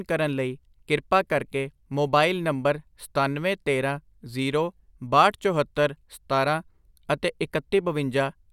ਕਰਨ ਲਈ ਕਿਰਪਾ ਕਰਕੇ ਮੋਬਾਈਲ ਨੰਬਰ ਸਤਾਨਵੇਂ ਤੇਰਾਂ ਜੀਰੋ ਬਾਹਟ ਚੌਹੱਤਰ ਸਤਾਰਾਂ ਅਤੇ ਇਕੱਤੀ ਬਵੰਜਾ